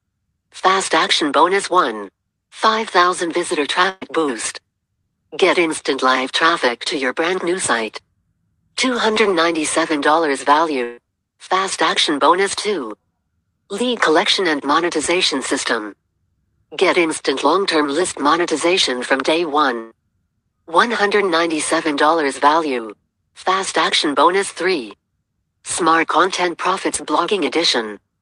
Fast action bonus 1. 5000 visitor traffic boost. Get instant live traffic to your brand new site. $297 value. Fast action bonus 2. Lead collection and monetization system. Get instant long-term list monetization from day one. $197 value. Fast action bonus 3. Smart content profits blogging edition.